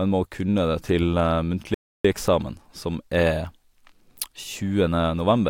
Men må kunne det til muntligeksamen, som er tjuende november.